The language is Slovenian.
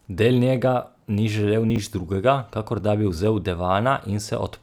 Del njega ni želel nič drugega, kakor da bi vzel Devana in se